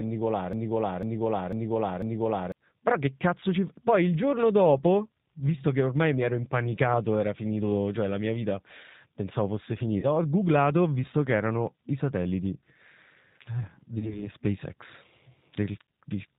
perpendicolare. però che cazzo ci... Poi il giorno dopo, visto che ormai mi ero impanicato, era finito, cioè la mia vita pensavo fosse finita, ho googlato, ho visto che erano i satelliti eh. di SpaceX, del di,